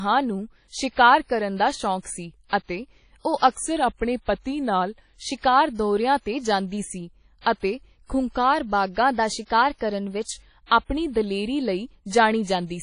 ਜਹਾਂ ਨੂੰ ਸ਼ਿਕਾਰ ਕਰਨ ਦਾ ਸ਼ੌਕ ਸੀ ਅਤੇ ਉਹ ਅਕਸਰ ਆਪਣੇ ਪਤੀ ਨਾਲ ਸ਼ਿਕਾਰ ਦੌਰਿਆਂ 'ਤੇ ਜਾਂਦੀ ਸੀ ਅਤੇ ਖੂੰਖਾਰ ਬਾਘਾਂ ਦਾ ਸ਼ਿਕਾਰ ਕਰਨ ਵਿੱਚ ਆਪਣੀ ਦਲੇਰੀ ਲਈ ਜਾਣੀ ਜਾਂਦੀ